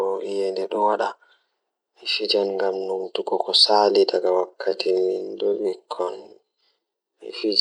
mi faalintaake e nder ndiyam wuɗɗo. Nde mbaɗi laana, mi waɗi waawi yoni ko waɗa waɗi